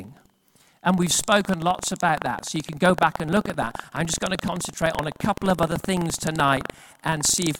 And we've spoken lots about that. So you can go back and look at that. I'm just going to concentrate on a couple of other things tonight and see if